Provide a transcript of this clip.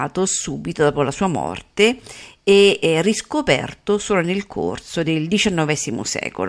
subito dopo la sua morte e eh, riscoperto solo nel corso del XIX secolo.